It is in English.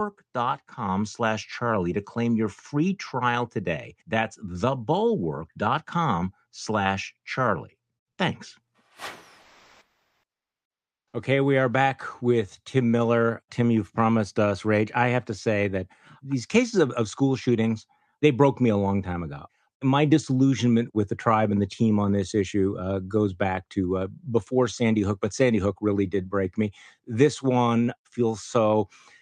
thebulwark.com slash Charlie to claim your free trial today. That's thebulwark.com slash Charlie. Thanks. Okay, we are back with Tim Miller. Tim, you've promised us rage. I have to say that these cases of, of school shootings, they broke me a long time ago my disillusionment with the tribe and the team on this issue uh, goes back to uh, before Sandy Hook, but Sandy Hook really did break me. This one feels so